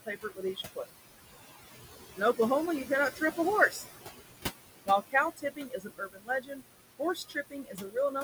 paper with each toilet. In Oklahoma, you cannot trip a horse. While cow tipping is an urban legend, horse tripping is a real enough